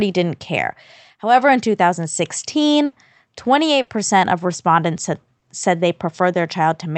didn't care. However, in 2016, 28% of respondents said, said they prefer their child to